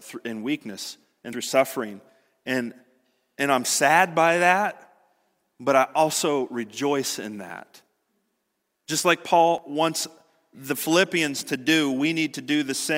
in weakness and through suffering. And, and I'm sad by that, but I also rejoice in that. Just like Paul wants the Philippians to do, we need to do the